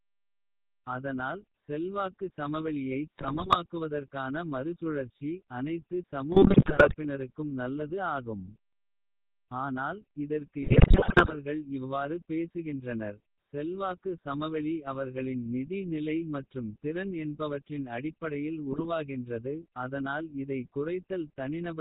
அதனால் செல்வாக்கு சமவெளியை. சமமாக்குவதற்கான மறுசுழற்சி அனைத்து சமூகத். தரப்பினருக்கும் நல்லது ஆகும் ஆனால் இதற்கு எதிரானவர்கள். இவ்வாறு பேசுகின்றனர் செல்வாக்கு சமவெளி. அவர்களின் நிதி நிலை மற்றும் திறன் என்பவற்றின். அடிப்படையில் உருவாகின்றது அதனால் இதை. குறைத்தல்